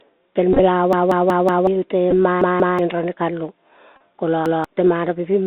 pelmelava ne kei tema neng ica neng ranekalong kele temanampe ping